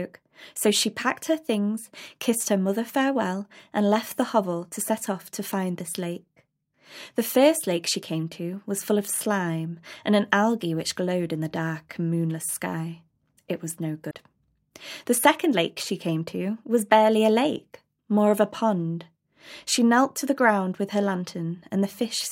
so she packed her things, kissed her mother farewell, and left the hovel to set off to find this lake. The first lake she came to was full of slime and an algae which glowed in the dark and moonless sky. It was no good. The second lake she came to was barely a lake, more of a pond. She knelt to the ground with her lantern, and the fish